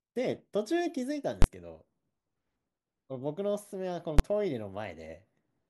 で、途中で気づいたんですけど、僕のおすすめは、このトイレの前で、